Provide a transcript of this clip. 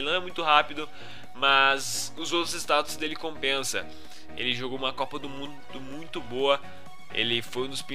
não é muito rápido, mas os outros status dele compensa. Ele jogou uma Copa do Mundo muito boa. Ele foi um dos